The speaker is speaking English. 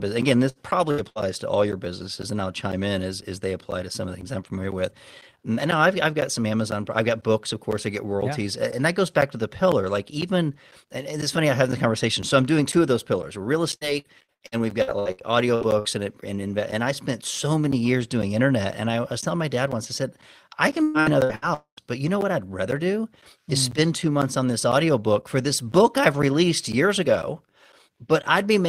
business. Again, this probably applies to all your businesses, and I'll chime in as, as they apply to some of the things I'm familiar with. And now I've, I've got some Amazon, I've got books, of course, I get royalties. Yeah. And that goes back to the pillar. Like, even, and, and it's funny, I have the conversation. So I'm doing two of those pillars real estate and we've got like audiobooks and and and I spent so many years doing internet and I, I, was telling my dad once I said I can buy another house but you know what I'd rather do is mm. spend 2 months on this audiobook for this book I've released years ago but I'd be